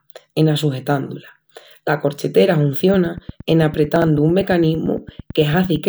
en assujetandu-las. La corchetera hunciona en apretandu un mecanismu que hazi